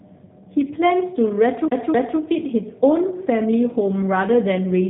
he plans to retrofit his own family home rather than razing